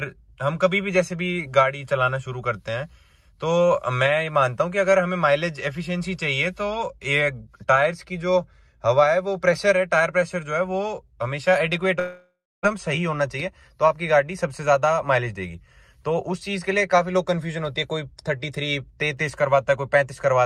हम कभी भी जैसे भी गाड़ी चलाना शुरू करते हैं तो मैं ये मानता हूं कि अगर हमें माइलेज एफिशिएंसी चाहिए तो ये टायर्स की जो हवा है वो प्रेशर है टायर प्रेशर जो है वो हमेशा एडिक्वेट एकदम सही होना चाहिए तो आपकी गाड़ी सबसे ज्यादा माइलेज देगी तो उस चीज के लिए काफी लोग कंफ्यूजन होती है कोई थर्टी थ्री तैतीस करवाता है कोई पैंतीस करवाता